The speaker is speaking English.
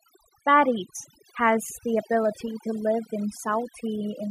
"Batis" has the ability to live in salty